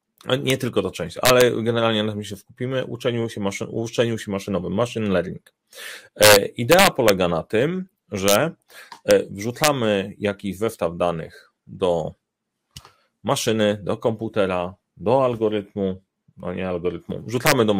nie tylko ta część, ale generalnie na tym się skupimy, uczeniu się, maszyn, uczeniu się maszynowym, machine learning. E, idea polega na tym, że wrzucamy jakiś zestaw danych do maszyny, do komputera, do algorytmu, no nie algorytmu, wrzucamy do